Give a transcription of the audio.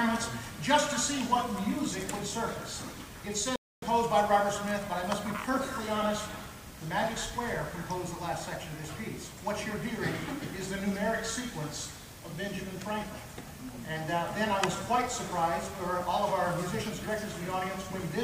just to see what music would surface. It says composed by Robert Smith, but I must be perfectly honest, the magic square composed the last section of this piece. What you're hearing is the numeric sequence of Benjamin Franklin. And uh, then I was quite surprised for all of our musicians, directors in the audience, when